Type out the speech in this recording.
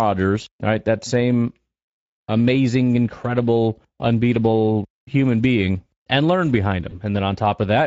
Rodgers, right? That same amazing, incredible, unbeatable human being and learn behind him. And then on top of that,